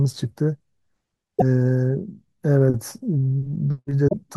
çıktı. evet, bir de